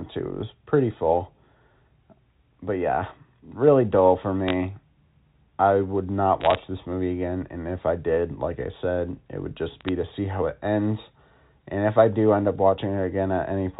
to was pretty full. But yeah, really dull for me. I would not watch this movie again, and if I did, like I said, it would just be to see how it ends. And if I do end up watching it again at any